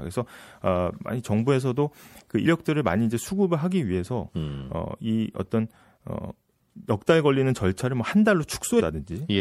그래서 어, 많이 정부에서도 그 인력들을 많이 이제 수급을 하기 위해서 음. 어, 이 어떤 어, 넉 달 걸리는 절차를 뭐 한 달로 축소해 준다든지 예.